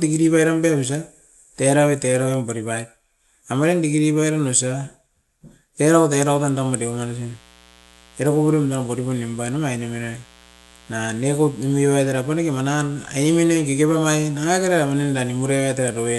diki di beiram bebusa tera oi, tera oi pari pam omain dikidi boiran ausa terau terau danda mate makasi. Era koporiom nao mate pai nimparau ainemin ai na neko numinoi tera paneke manan, ai menoi kiki pam ai nanga kera moni indan nimuroit era uruian